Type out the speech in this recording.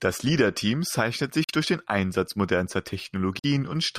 Das Leader-Team zeichnet sich durch den Einsatz modernster Technologien und